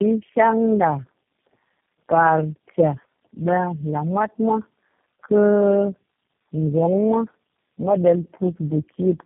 shangɗa, par ce ɓe, nlàmwat mwa, kɨ ngong mwa, mwa ɗen pus buki,